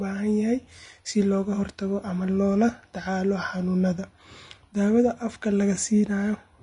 baahan yahay si looga hortago ama loola tacaalo xanuunada. Daawada afka laga